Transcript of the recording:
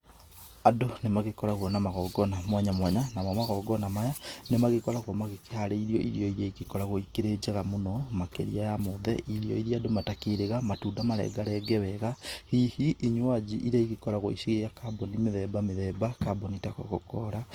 Andũ nĩmagĩkoragwo na magongona mwanya mwanya, namo magongona maya nĩ magĩkoragwo magĩkĩharĩirio irio iria igĩkoragwo ikĩrĩ njega mũno, makĩria ya mothe irio iria andũ matakĩĩrĩga, matunda marengarenge wega, hihi inywaji iria igĩkoragwo ciĩ kambuni mĩthemba mĩthemba, kambuni ta Cocacola,